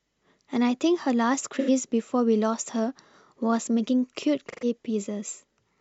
and I think her last craze before we lost her was making cute clay pieces